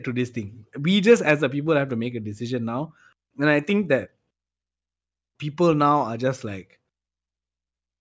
to this thing. We just as the people have to make a decision now. And I think that people now are just like